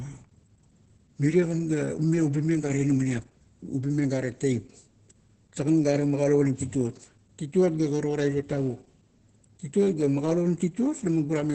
Marie gan ga, me ubimeng gare inamaniap, ubimeng gare teip. talegan gare magaulap onim tituot. tituot ga magaulap onim tituot laman gurameng